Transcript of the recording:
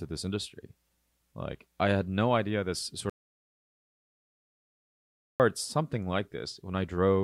this industry. Like I had no idea this sort cards something like this when I drove.